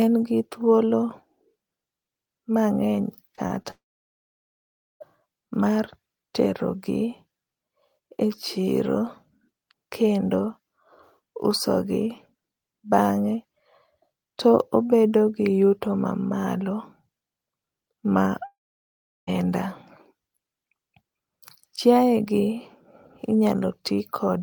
en gi thuolo mang’eny kata mar tero gi e chiro kendo usogi bang’e to obedo gi yuto ma malo mar omenda. Chiae gi inyalo ti kodgi